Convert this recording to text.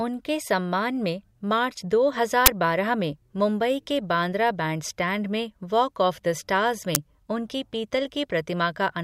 उनके सम्मान में मार्च दो हजार बारह में मुंबई के बांद्रा बैंडस्टैंड में वॉक ऑफ द स्टार्स में उनकी पीतल की प्रतिमा का